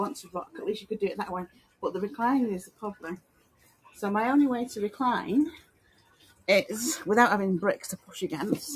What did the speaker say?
want to rock, at least you could do it that way. But the reclining is the problem. So my only way to recline is, without having bricks to push against,